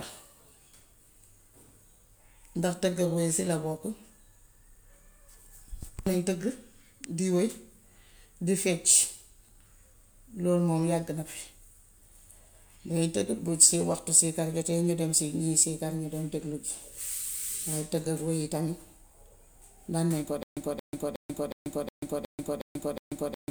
ndax tëgg bool si la bokk. May tëgg di wëy, di fecc. Lool moom yàgg na fi. Damay tëdd bu waxtu siikar jotee ñu dem si ñiy siikar ñu dem déglu ji. Waaw tëgg bool yi tam daan nañ ko